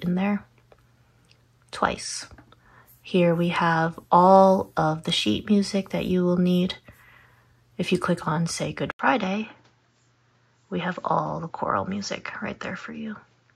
in there twice. Here we have all of the sheet music that you will need. If you click on Say Good Friday, we have all the choral music right there for you.